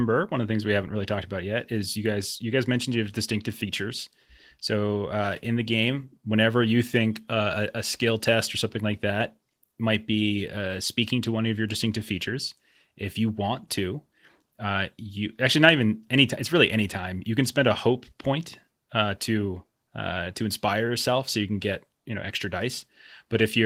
one of the things we haven't really talked about yet is you guys. You guys mentioned you have distinctive features. So uh, in the game, whenever you think uh, a, a, skill test or something like that might be uh, speaking to one of your distinctive features, if you want to, uh, you actually not even any. T- it's really any time you can spend a hope point uh, to to inspire yourself, so you can get you know extra dice. But if